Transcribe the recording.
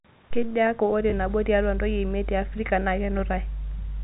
Kejaa aku ore nabo tiatua ntoyie miet te Afrika na kenutai